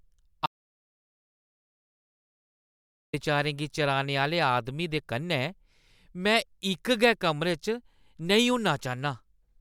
विचारें गी चुराने आह्‌ले आदमी दे कन्नै में इक गै कमरे च नेईं होना चाह्न्नां।